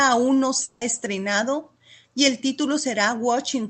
aún no se estrenado, y el título será "Washington".